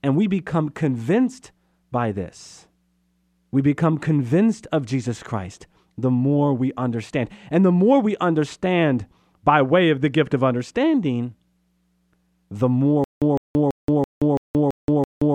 And we become convinced by this. We become convinced of Jesus Christ the more we understand. And the more we understand by way of the gift of understanding, the more